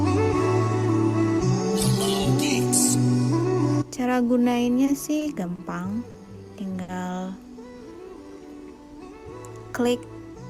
cara gunainnya sih gampang tinggal klik